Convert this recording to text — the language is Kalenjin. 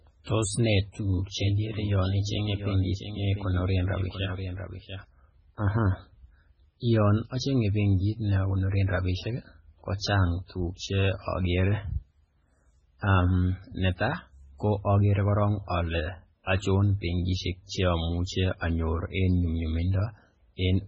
Tos nee tuguuk che igere yon icheng'e benkit ne konoren rabisiek? Yon acheng'e benkit ne akonoren rabishek ko chang tuguk che ogere, netai ogere korong ole achon bengishek che amuche anyor en nyumnyumindo en